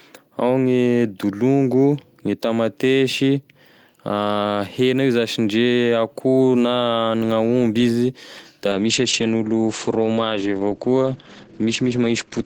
ao gne dolongo, gne tamatesy, hena io zash ndre akoho na anign'aomby izy da misy asian'olo frômazy avao koa misy misy lagnisy